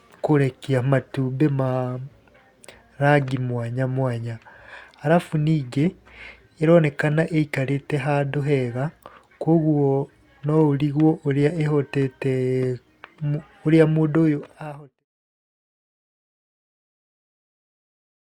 kũrekia matumbĩ ma rangĩ mwanya mwanya. Arabu ningĩ ĩronekana ĩikarĩte kandũ hega kuũguo no ũrigwo ũrĩa ĩhotete , ũrĩa mũndũ ũyũ ahotete kũmĩiga nyũmba na kaũndũ